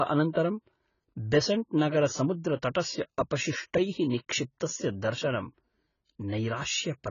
अनन्तरं बेसेण्ट्नगरसमुद्रतटस्य अपशिष्टैः निक्षिप्तस्य दर्शनं नैराश्यपरम्